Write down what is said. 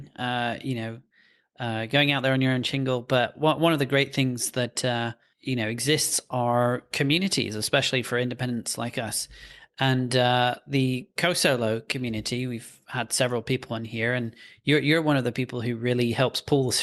uh, you know, uh, going out there on your own shingle. But one of the great things that, uh, you know, exists are communities, especially for independents like us. And uh, the CoSolo community, we've had several people in here, and you're you're one of the people who really helps pull the